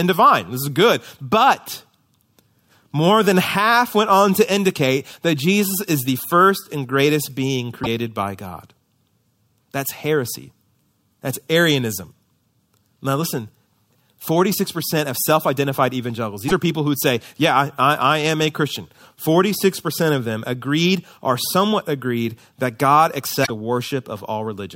and divine. This is good. But more than half went on to indicate that Jesus is the first and greatest being created by God. That's heresy. That's Arianism. Now, listen 46% of self identified evangelicals, are people who would say, Yeah, I, I, I, am a Christian. 46% of them agreed or somewhat agreed that God accepts the worship of all religions,